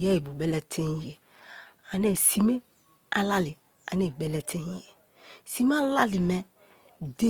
me ibubele tein ye ane sime alali ane ibele tein ye sime alali me dein